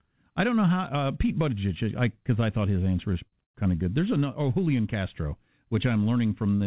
I don't know how uh, Pete Buttigieg, because I, I, thought his answer was kind of good. There's a oh, Julian Castro, which I'm learning from